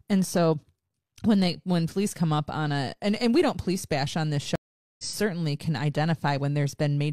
And so when they when police come up on a and, and we don't police bash on this show certainly can identify when there's been